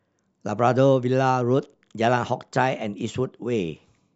Labrador Villa Road Jalan Hock Chye and Eastwood Way